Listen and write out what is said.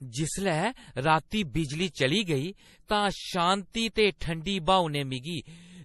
जिसलै राती बिजली चली गेई, तां शांति ते ठंडी ब्हाऊ ने मिगी